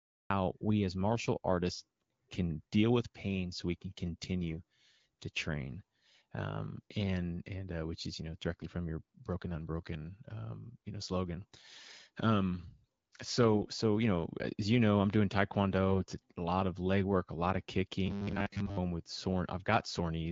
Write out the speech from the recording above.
how we as martial artists can deal with pain so we can continue to train. Um, and and uh, which is you know directly from your broken unbroken um, you know slogan. Um, so so you know as you know i'm doing taekwondo it's a lot of leg work a lot of kicking i mean i come home with sore i've got sore knees